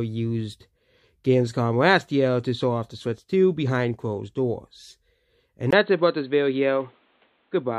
used Gamescom last year to show off the Switch 2 behind closed doors. And that's it about this video here. Goodbye.